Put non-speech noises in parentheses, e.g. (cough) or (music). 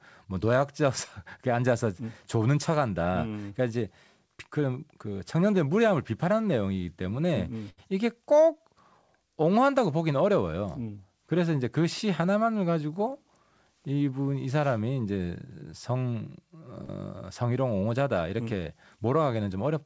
뭐 노약자 (laughs) 앉아서 음. 조는 척한다. 음. 그러니까 이제 그, 그 청년들의 무례함을 비판하는 내용이기 때문에 음, 음. 이게 꼭 옹호한다고 보기는 어려워요. 그래서 이제 그 시 하나만을 가지고 이분 이 사람이 이제 성 어, 성희롱 옹호자다 이렇게 음. 몰아가기는 좀 어렵다고